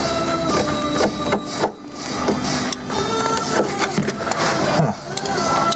Huh.